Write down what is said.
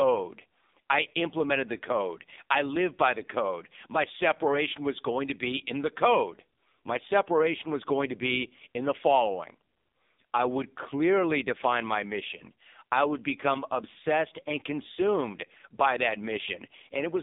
code. I implemented the code. I lived by the code. My separation was going to be in the code. My separation was going to be in the following I would clearly define my mission. I would become obsessed and consumed by that mission. And it was